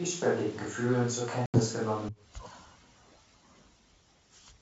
zwiespältigen Gefühlen zur Kenntnis genommen.